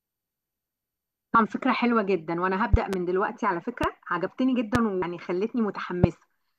طبعا فكرة حلوة جدا وانا هبدأ من دلوقتي على فكرة عجبتني جدا ويعني خلتني متحمسة